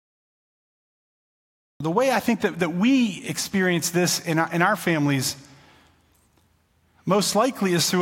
the way I think that, that we experience this in our, in our families most likely is through